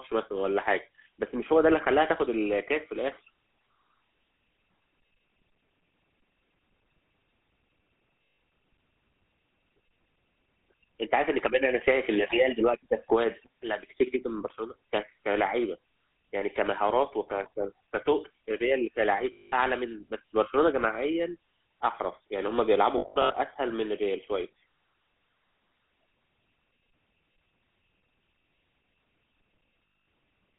مثلا ولا حاجه بس مش هو ده اللي خلاها تاخد الكاس في الاخر انت عارف ان كمان انا شايف ان الريال دلوقتي كسكواد لا بكتير جدا من برشلونه ك- كلاعيبه يعني كمهارات وكتوقف الريال كلعيبه اعلى من بس برشلونه جماعيا احرف يعني هم بيلعبوا كره اسهل من الريال شويه